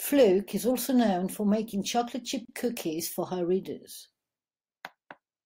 Fluke is also known for making chocolate chip cookies for her readers.